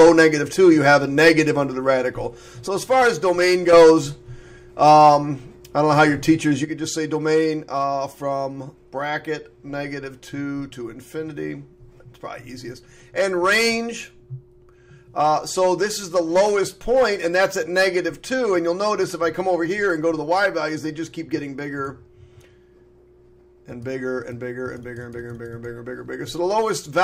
negative 2, you have a negative under the radical. So as far as domain goes, um, I don't know how your teachers, you could just say domain uh, from bracket negative 2 to infinity. It's probably easiest. And range, uh, so this is the lowest point, and that's at negative 2. And you'll notice if I come over here and go to the y values, they just keep getting bigger and bigger and bigger and bigger and bigger and bigger and bigger and bigger bigger. So the lowest